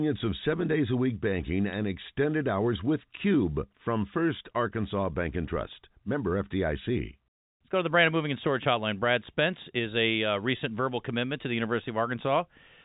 of seven days a week banking and extended hours with Cube from First Arkansas Bank and Trust, member FDIC. Let's go to the Brandon Moving and Storage Hotline. Brad Spence is a uh, recent verbal commitment to the University of Arkansas